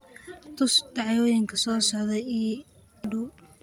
tus dhacdooyinka soo socda ee dhow